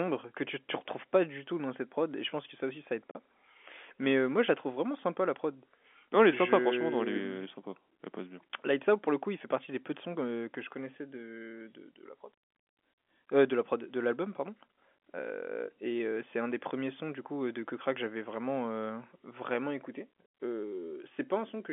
sombre que tu, ne retrouves pas du tout dans cette prod. Et je pense que ça aussi, ça aide pas. Mais euh, moi, je la trouve vraiment sympa, la prod. Non, elle est sympa, franchement, non, elle est... sympa. Elle passe bien. Lights pour le coup, il fait partie des peu de sons que, je connaissais de, la prod. Euh, de la prod, de l'album, pardon. Euh, et c'est un des premiers sons, du coup, de Kukra que j'avais vraiment, vraiment écouté. c'est pas un son que